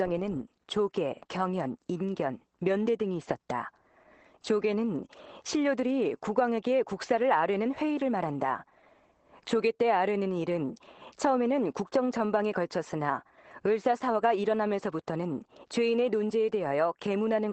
조계, 경연, 인견, 면대 등이 있었다. 조계는 신료들이 국왕에게 국사를 아뢰는 회의를 말한다. 조계 때 아뢰는 일은 처음에는 국정 전방에 걸쳤으나 을사사화가 일어나면서부터는 죄인의 논제에 대하여 계문하는